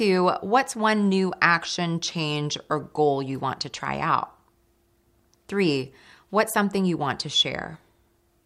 two, what's one new action, change, or goal you want to try out? Three, what's something you want to share?